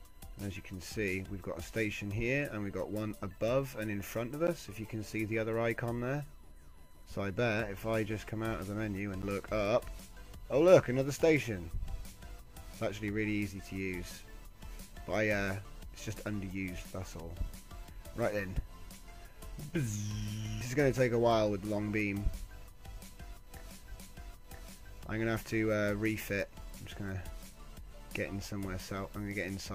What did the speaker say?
And as you can see, we've got a station here and we've got one above and in front of us, if you can see the other icon there. So I bet if I just come out of the menu and look up, oh look, another station. It's actually really easy to use. But I, uh, it's just underused, that's all. Right then. This is going to take a while with long beam. I'm going to have to uh, refit. I'm just going to get in somewhere. So I'm going to get inside